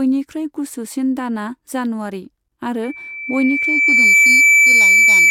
बयनिख्रुइ गुसुसिन दानआ जानुवारि, आरो बयनिख्रुइ गुदुंसिना जुलाई दान।